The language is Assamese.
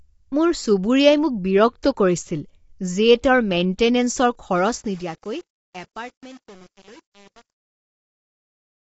মোৰ চুবুৰীয়াই মোক বিৰক্ত কৰিছিল, যিয়ে তেওঁৰ মেইণ্টেনেঞ্চৰ খৰচ নিদিয়াকৈ এপাৰ্টমেণ্ট কমিটিলৈ নিৰ্বাচিত হ'ব বিচাৰিছিল।